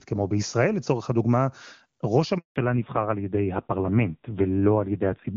כמו בישראל לצורך הדוגמה, ראש הממשלה נבחר על ידי הפרלמנט ולא על ידי הציבור.